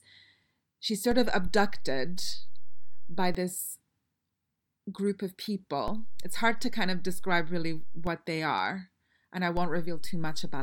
she's sort of abducted by this group of people it's hard to kind of describe really what they are and i won't reveal too much about